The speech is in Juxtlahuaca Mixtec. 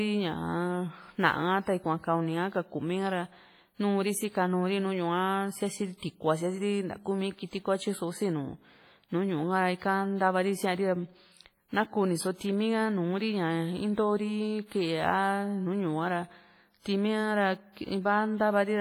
ri ñaa ná´a ka tani kuaa ka uni ha ka kumi ka ra nuu´ri sikanu ri nu ñu´u a síasiri tikua síasiri nta kuumi kiti kuatyi só sinuú nu ñu´u ka ra ika ntava ri isíari ra ná kuni só ti´ími ka nùù ri ña intori ke´e a nùù ñu´u ka´ra ti´ími ka´ra ivantava ri